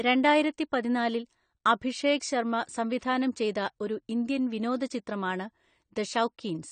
രണ്ടായിരത്തിപതിനാലിൽ അഭിഷേക് ശർമ്മ സംവിധാനം ചെയ്ത ഒരു ഇന്ത്യൻ വിനോദചിത്രമാണ് ദ ഷൗക്കീൻസ്.